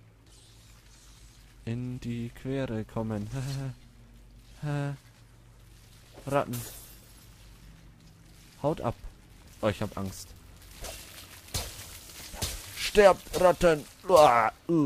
in die Quere kommen. Ratten. Haut ab. Oh, ich hab Angst. Sterbt, Ratten! Uah, uh,